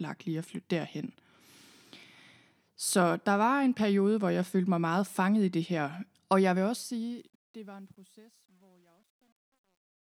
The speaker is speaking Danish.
oplagt lige at flytte derhen. Så der var en periode, hvor jeg følte mig meget fanget i det her. Og jeg vil også sige, det var en proces, hvor jeg også fandt ud af, at der